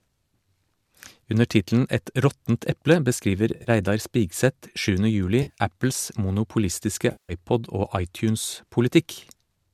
Under tittelen "Et råttent eple" beskriver Reidar Spigseth 7. juli Apples monopolistiske iPod- og iTunes-politikk.